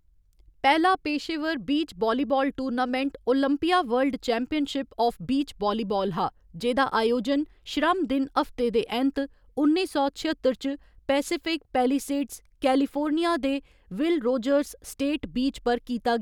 पैह्‌‌ला पेशेवर beach volleyball tournament Olympia World Championship of Beach Volleyball हा, जेह्‌दा अयोजन श्रम दिन हफ्ते दे ऐंत, उन्नी सौ छअत्तर च पैसिफिक पैलिसेड्स, कैलिफोर्निया दे विल रोजर्स स्टेट बीच पर कीता